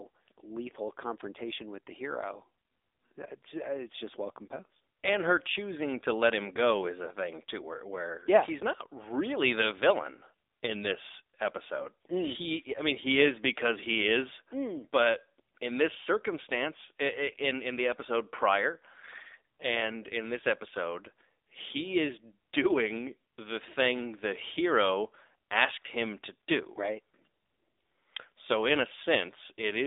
lethal confrontation with the hero, it's just well composed. And her choosing to let him go is a thing too, where, where yeah. he's not really the villain in this episode. Mm. He, I mean, he is because he is, mm. but in this circumstance, in in the episode prior, and in this episode, he is doing the thing the hero asked him to do. Right. So in a sense, it